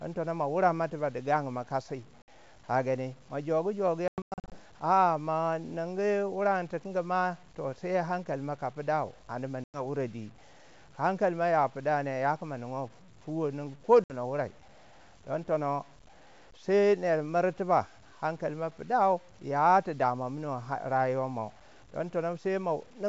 don tono, ma wure mai di gangumau kasi. ka gani ma jogu jogu yau ma. a- a ma ningu wuren tiking ma toh sai hankali mo ka pidau. ani ma wurei di. Ka hankali mo ya pidau ne yaku ma nuwoi puwoi ningu ko dono wuri. Don tono. sai ner miri tiba hankali mau pidau ya ti damumminwai har rayuwa mo da tono sai mo